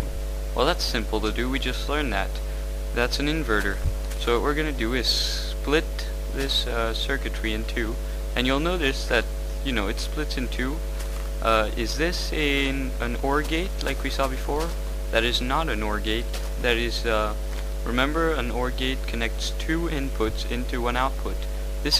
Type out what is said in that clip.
Well that's simple to do, we just learned that. That's an inverter. So what we're going to do is split this uh, circuitry in two, and you'll notice that, you know, it splits in two. Uh, is this in an OR gate like we saw before? That is not an OR gate, that is, uh, remember an OR gate connects two inputs into one output. This